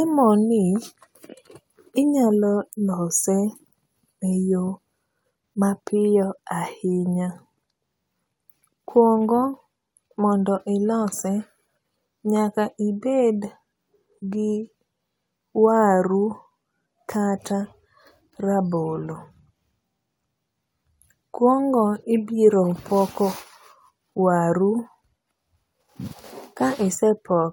Chiemoni inyalo lose eyo mapiyo ahinya. Mokuongo mondo ilose nyaka ibed gi waru kata rabolo, kuongo ibiro poko waru, ka isepoke